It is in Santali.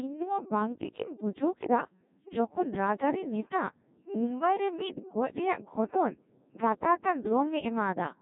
ᱤᱧ ᱱᱚᱣᱟ ᱵᱟᱝ ᱴᱷᱤᱠ ᱤᱧ ᱵᱩᱡᱷᱟᱹᱣ ᱠᱮᱫᱟ ᱡᱚᱠᱷᱚᱱ ᱨᱟᱡᱽᱟᱹᱨᱤ ᱱᱮᱛᱟ ᱢᱩᱢᱵᱟᱭ ᱨᱮ ᱢᱤᱫ ᱜᱚᱡ ᱨᱮᱭᱟᱜ ᱜᱷᱚᱴᱚᱱ ᱜᱟᱛᱟᱠᱟᱱ ᱨᱚᱝᱼᱮ ᱮᱢᱟ ᱟᱫᱟ ᱾